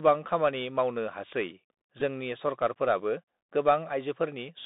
गोबां खामानि मावनो हासै जोंनि सरकारफोराबो गोबां आइजोफोरनि